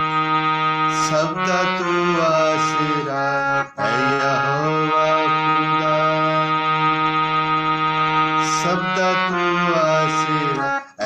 सबदा तू आसरा है यहोवा खुदा सबदा तू